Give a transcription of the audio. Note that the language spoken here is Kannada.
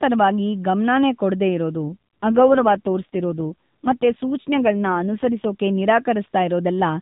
ನಿರಂತರವಾಗಿ ಗಮನನೇ ಕೊಡ್ದೇ ಇರೋದು, ಅಗೌರವ ತೋರಿಸ್ತಿರೋದು ಮತ್ತೆ ಸೂಚ್ನೆಗಳ್ನ ಅನುಸರಿಸೋಕೆ ನಿರಾಕರಿಸ್ತಾ ಇರೋದೆಲ್ಲ